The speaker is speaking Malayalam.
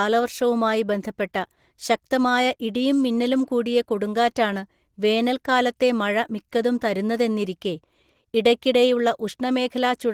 കാലവര്‍ഷവുമായി ബന്ധപ്പെട്ട ശക്തമായ ഇടിയും മിന്നലും കൂടിയ കൊടുങ്കാറ്റാണ് വേനൽക്കാലത്തെ മഴ മിക്കതും തരുന്നതെന്നിരിക്കെ ഇടയ്ക്കിടെയുള്ള ഉഷ്ണമേഖലാ